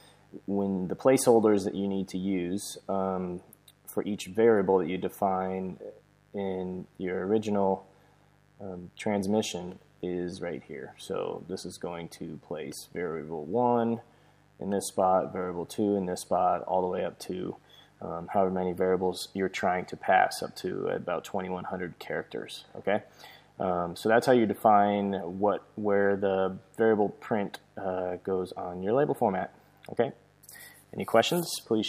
when the placeholders that you need to use um, for each variable that you define in your original um, transmission is right here. So this is going to place variable 1 in this spot, variable 2 in this spot, all the way up to um, however many variables you're trying to pass up to about 2100 characters. Okay, um, so that's how you define what where the variable print uh, goes on your label format. Okay. Any questions? Please